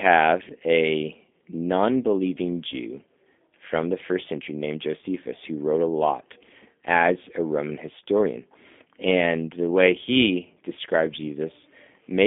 have a non believing Jew from the first century named Josephus, who wrote a lot as a Roman historian. And the way he described Jesus may